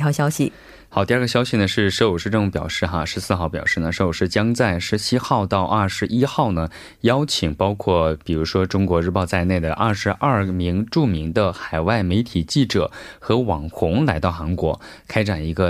条消息。好，第二个消息呢是首尔市政府表示，哈，十四号表示呢，首尔市将在十七号到二十一号呢邀请包括比如说《中国日报》在内的二十二名著名的海外媒体记者和网红来到韩国，开展一个